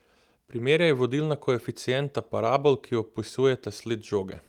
Primerjaj vodilna koeficienta parabol, ki opisujeta sled žoge.